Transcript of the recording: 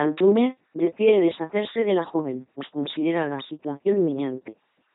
Antúnez, decide deshacerse de la joven, pues considera la situación humillante.